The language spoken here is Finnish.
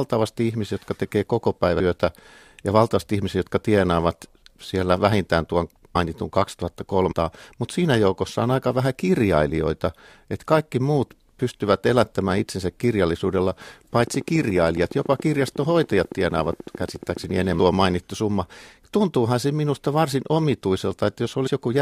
valtavasti ihmisiä, jotka tekee koko päivä työtä ja valtavasti ihmisiä, jotka tienaavat siellä vähintään tuon mainitun 2300, mutta siinä joukossa on aika vähän kirjailijoita, että kaikki muut pystyvät elättämään itsensä kirjallisuudella, paitsi kirjailijat, jopa kirjastohoitajat tienaavat käsittääkseni enemmän tuo mainittu summa. Tuntuuhan se minusta varsin omituiselta, että jos olisi joku